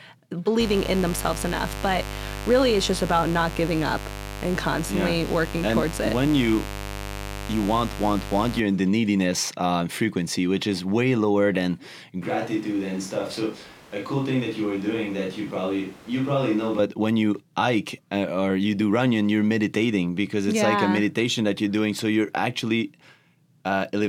believing in themselves enough. But really, it's just about not giving up and constantly yeah. working and towards it. When you you want, want, want, you're in the neediness uh, frequency, which is way lower than gratitude and stuff. So a cool thing that you were doing that you probably you probably know but when you ike uh, or you do runyon you're meditating because it's yeah. like a meditation that you're doing so you're actually uh,